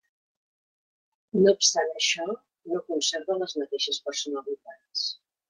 No obstant això, no conserven les mateixes personalitats.